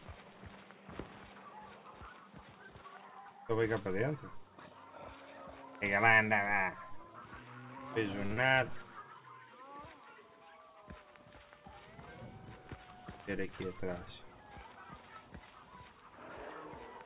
Eu vou cá para dentro? Pega lá, anda nada. ter aqui atrás.